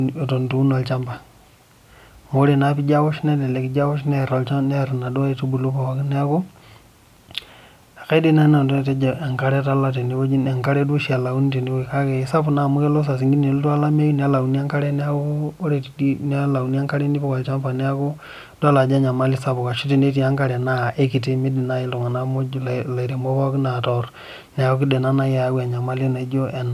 Eun olchamba amu ore naa pijo awosho near olchani nkaitubulu pookin neeku ekaidim duo naaji nanu atejo enkare etala tenewueji kaake kelo saa zingine nelotu olameyu nelauni enkare nipik olchamba neeku edol Ajo enyamali sapuk kake tenetii enkare naa kikiti midim naaji elairemok pookin atoor neeku kidim naaji ayau enyamali naijio